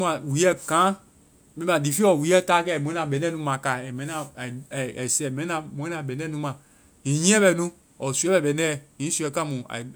a-wúuɛ kaŋ. Bɛma lifiɔ, wúuɛ táa wa kɛ ai mɔɛnu a bɛndɛ un makaa ai sɛɛ mɔɛnu a bɛndɛ nu ma. Hiŋi nyiɛ bɛ nu ɔɔ suuɛ bɛ bɛndɛ. Hiŋi suuɛ taa mu,